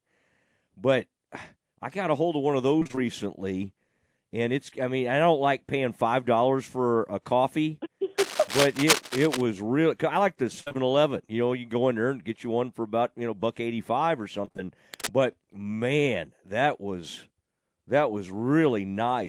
but I got a hold of one of those recently, and it's. I mean, I don't like paying five dollars for a coffee, but it it was real. I like the 7-Eleven. You know, you go in there and get you one for about you know buck eighty five or something. But man, that was that was really nice.